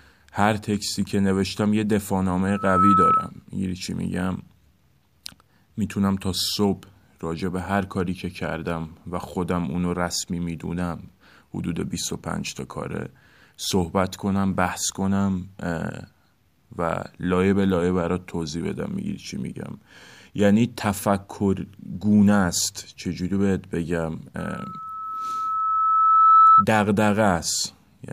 هر تکسی که نوشتم یه دفاعنامه قوی دارم میگیری چی میگم میتونم تا صبح راجع به هر کاری که کردم و خودم اونو رسمی میدونم حدود 25 تا کاره صحبت کنم بحث کنم و لایه به لایه برات توضیح بدم میگیری چی میگم یعنی تفکر گونه است چجوری بهت بگم دغدغه است